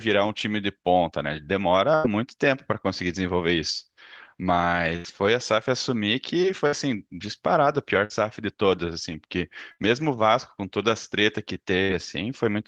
virar um time de ponta, né? Demora muito tempo para conseguir desenvolver isso. Mas foi a SAF assumir que foi, assim, disparado a pior SAF de todas, assim, porque. Mesmo o Vasco, com todas as tretas que teve, assim, foi muito